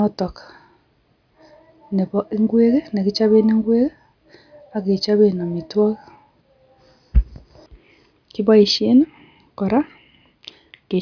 notok nekichopen ingwek, akechopen omitwogik. Kiboisien kora ogot